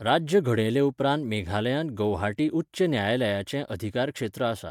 राज्य घडयले उपरांत मेघालयांत गौहाटी उच्च न्यायालयाचे अधिकारक्षेत्र आसा.